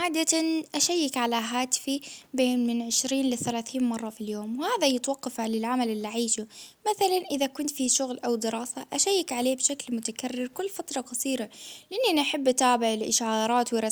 عادة أشيك على هاتفي بين من عشرين لثلاثين مرة في اليوم، وهذا يتوقف عن العمل اللي أعيشه، مثلا إذا كنت في شغل أو دراسة أشيك عليه بشكل متكرر كل فترة قصيرة، لإني أنا أحب أتابع الإشعارات